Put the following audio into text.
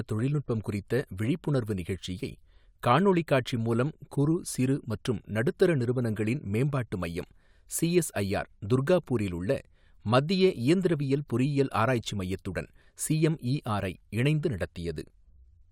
தொழில்நுட்பம் குறித்த விழிப்புணர்வு நிகழ்ச்சியை, காணொலி காட்சி மூலம் குறு, சிறு மற்றும் நடுத்தர நிறுவனங்களின் மேம்பாட்டு மையம் சிஎஸ்ஐஆர் துர்காபூரில் உள்ள மத்திய இயந்திரவியல் பொறியியல் ஆராய்ச்சி மையத்துடன் சிஎம்இஆர்ஐ இணைந்து நடத்தியது.